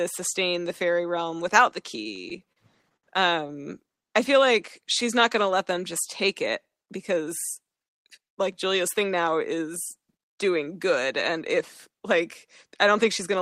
sustain the fairy realm without the key? Um, I feel like she's not going to let them just take it because like Julia's thing now is doing good. And if like, I don't think she's going to